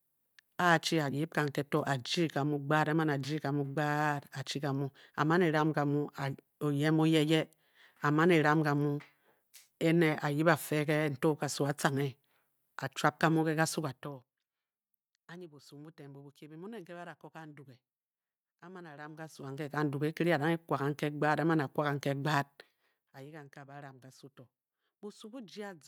a-chi a-yip kanke to, a-jyi kamu gbad, a-a man a-jyi kamu gbad a-chi kamu, a-man e-ram gamu o-yen mu yeye, a man e-ram gamu ene, a-yip a-fe ene a-yip a-fe ge nto kasie atcanghe, a-chuap kamu ke kasu, ka to, anyi busu mbuten mbu boki Bi muu ne nke ba da ko kanduge a-man a-ram kasu anke, kanduge ekere, a-danghe kwa kanke gbad, a-aman a-kwa kanke gbad, a-yip kanke a-da ram kasu to. Busu bu-jie azong